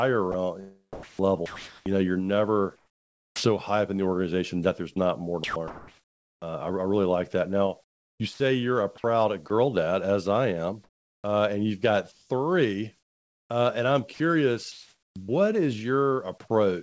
higher levels you know you're never so high up in the organization that there's not more to learn uh, I, I really like that now you say you're a proud girl dad as i am uh, and you've got three. Uh, and I'm curious, what is your approach